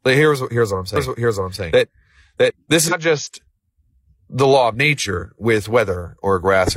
But here's, here's what I'm saying that this not just the law of nature with weather or grass